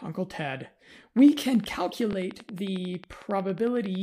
Uncle Ted. We can calculate the probability